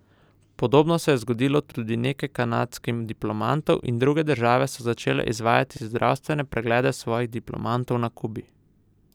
Podobno se je zgodilo tudi nekaj kanadskim diplomatom in druge države so začele izvajati zdravstvene preglede svojih diplomatov na Kubi.